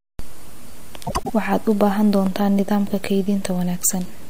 Waxaad u baahan doontaa nidaamka kaydinta wanaagsan.